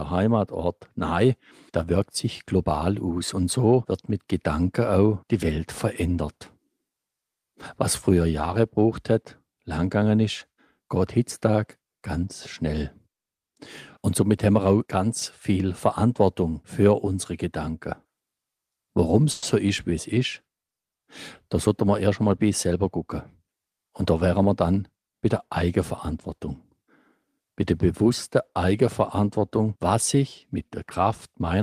Heimatort. Nein, da wirkt sich global aus und so wird mit Gedanken auch die Welt verändert. Was früher Jahre braucht hat, langgegangen ist, Gott Hitztag ganz schnell. Und somit haben wir auch ganz viel Verantwortung für unsere Gedanken. Warum so ist, wie es ist, da sollten wir erst einmal bei sich selber gucken. Und da wären wir dann bei der Eigenverantwortung. Bei der bewussten Eigenverantwortung, was ich mit der Kraft meiner